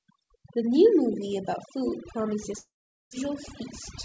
the new movie about food promises visual feast